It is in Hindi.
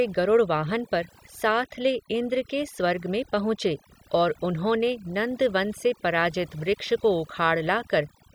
गरुड़ वाहन पर, साथ ले इंद्र के स्वर्ग में पहुँचे, और उन्होंने नंदवन से पराजित वृक्ष को उखाड़ लाकर,